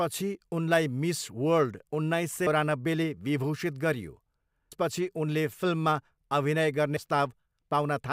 उनलाई Miss World उन्नाइस सय चौरानब्बेले विभूषित गरियो, जसपछि उनले फिल्ममा अभिनय गर्ने प्रस्ताव पाउन